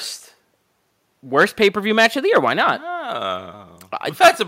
worst pay per view match of the year. Why not? Oh. We've had some